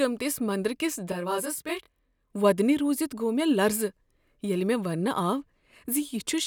گٔمتِس مندر كِس دروازس پٮ۪ٹھ وۄدنی روٗزِتھ گوٚو مےٚ لرزٕ ییٚلہ مےٚ ونٛنہٕ آو ز یہ چھُ